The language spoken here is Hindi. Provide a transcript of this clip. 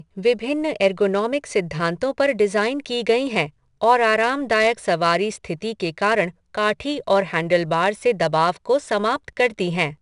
विभिन्न एर्गोनोमिक सिद्धांतों पर डिज़ाइन की गईं हैं और आरामदायक सवारी स्थिति के कारण काठी और हैंडलबार से दबाव को समाप्त करती हैं।